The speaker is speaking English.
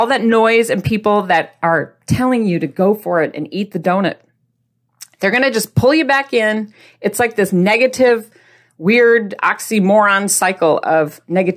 that noise and people that are telling you to go for it and eat the donut. They're going to just pull you back in. It's like this negative, weird oxymoron cycle of